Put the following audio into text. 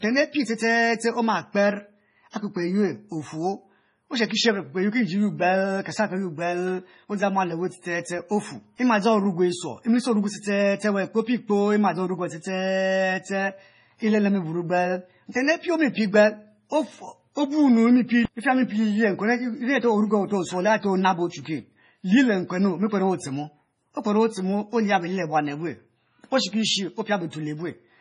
nten apie ste ste ste oma kper akpekpe ayue offuor oshbki shebi akpekpe aye ki ji eyour gbel ke cassava ke yuor gbel odzang mual owen ste ste ste offuo ema dzang orugo isuo emilisuo orugo e gbel li le nkuenu omiikpero ewu ochimo okper otimo olia belie le buan ebue oshiki she opie binyin ebue